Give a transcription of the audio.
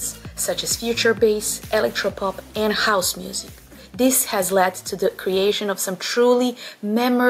such as future bass, electropop, and house music. This has led to the creation of some truly memorable